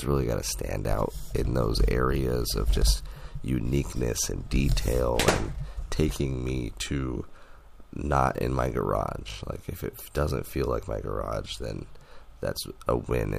really got to stand out in those areas of just uniqueness and detail and taking me to not in my garage. Like if it doesn't feel like my garage, then that's a win in